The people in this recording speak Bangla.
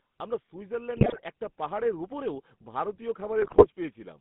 আমরা সুইজারল্যাণ্ডের একটা পাহাড়ের উপরেও ভারতীয় খাবারের খোঁজ পেয়েছিলাম!